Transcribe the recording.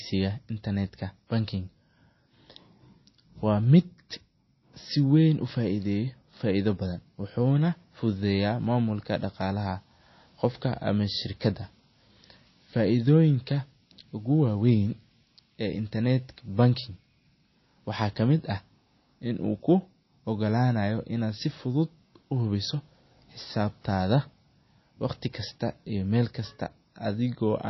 adeegta intanetka banking ,waa mid si weyn ufaideeyo faaida badan, wuxuu fududeya mamulka daqaalaha qofka ama shirkada, faidoyinka ugu waweyn ee intanetka banking waxaa kamid ah in uu kuu ogolanayo inaad si fudud uhubiso xisaabtada waqti kasta iyo meel kasta adhigo